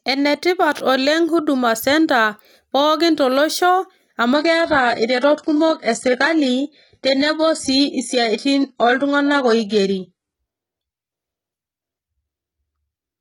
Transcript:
Ene tipat oleng Huduma centre pookin tolosho amu keeta iretot kumok e sirkali tenebo sii isiatin pookin ooltunganak oigeri